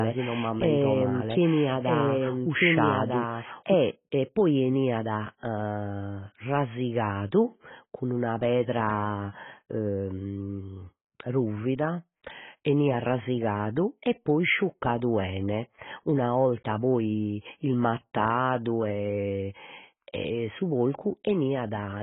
si non m'ammento male chi 'eniat usciadu e e poi 'eniat e rasigadu cun d'una pedra ruvida, 'eniat rasigadu e poi isciuccadu 'ene, una 'olta poi ismattadu e e su polcu 'eniat